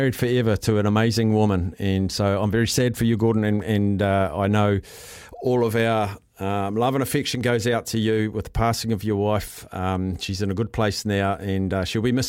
married forever to an amazing woman. And so I'm very sad for you, Gordon. And and uh, I know all of our um, love and affection goes out to you with the passing of your wife. Um, she's in a good place now, and uh, she'll be missing